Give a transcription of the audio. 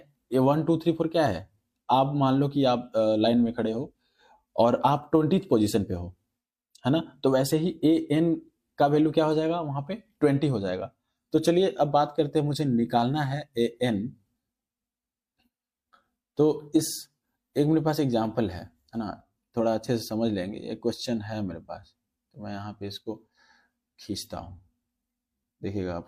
ये one two three four क्या है आप मान लो कि आप लाइन में खड़े हो और आप ट्वेंटी पोजिशन पे हो है ना तो वैसे ही ए एन का वैल्यू क्या हो जाएगा वहां पे ट्वेंटी हो जाएगा तो चलिए अब बात करते हैं मुझे निकालना है ए एन तो इस एक मेरे पास एग्जाम्पल है है ना थोड़ा अच्छे से समझ लेंगे ये क्वेश्चन है मेरे पास तो मैं यहाँ पे इसको खींचता हूँ देखिएगा आपको